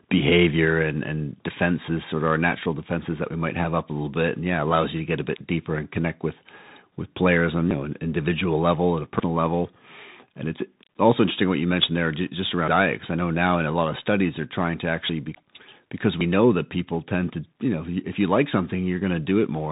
behavior and, and defenses, sort of our natural defenses that we might have up a little bit. And yeah, allows you to get a bit deeper and connect with, with players on, know, an individual level and a personal level. And it's also interesting what you mentioned there just around diet, because I know now in a lot of studies they're trying to actually be, because we know that people tend to, you know, if you like something, you're going to do it more.